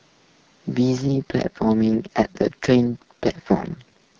busy platforming at train platforms